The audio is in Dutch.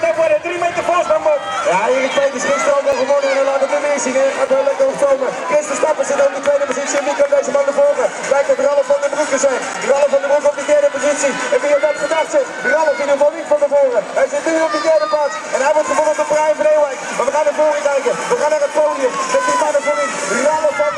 tempo de 3 meter voorsprong op. Ja, Erik Peters gisteren ook nog gewonnen en laat het hem weer zien. Hij gaat wel lekker opkomen. Gisteren Stappen zit ook in de tweede positie en Nico deze man naar voren. Lijkt op Ralf van de Broek te zijn. Ralf van den Broek op de derde positie. En wie op dat gedacht zit, Ralf in de volley. Hij zit nu op de derde plaats en hij wordt gevonden door Brian van Maar we gaan naar voren kijken. We gaan naar het podium. Dat is de voorin. Ralle van